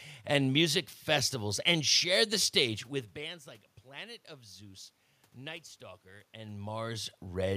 and music festivals and shared the stage with bands like Planet of Zeus, Nightstalker, and Mars Red